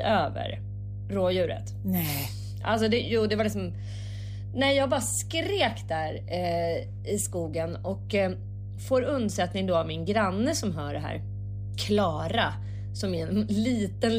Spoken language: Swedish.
över rådjuret. Nej. Alltså det, jo, det var liksom... Nej, jag bara skrek där eh, i skogen och eh, får undsättning då av min granne som hör det här. Klara, som är en liten,